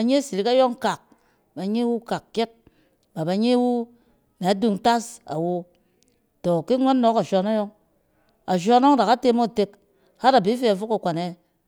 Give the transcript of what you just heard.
nye sirik ayɔng kak, ban ye wu kak kyɛk. Ba ban ye iwu na dun tas awo. Tɔ ki ngɔn nɔɔk ashɔn ayɔn, ashɔn ɔng da k ate mo itek har a bi fɛ fok ɛ konɛ,